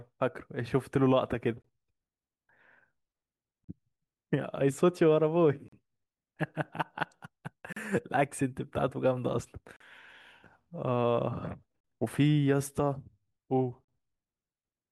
فاكره شفت له لقطة كده يا اي صوتي ورا ابوي الاكسنت بتاعته جامدة اصلا اه وفي يا اسطى اوه